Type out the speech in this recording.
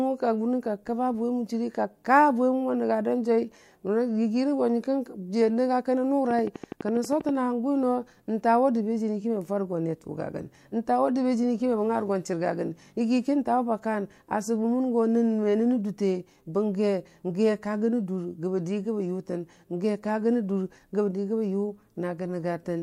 mʊwo ka gʊnəng ka kəba bwe mən chʊn ka kaa bwemuwi ma dan jʊwi, yiyirə go nyənkəng, jiya nənga kə nən nʊrai kənən sʊtən a həngʊ wi no tawə dəbe jəni ki mə bə fʊrə go ni a tʊgagən, tawa dəb jəni ki mə bə ngurə yo ni a chərgagən, yigi ki tawə ba kan a sʊbəmən go nən me nənə dʊrte bange, nga ka gənə dʊr gəbə di gəbi yʊtən, nye ka gənə dur gəbə di gabə yʊ nngə nəngatə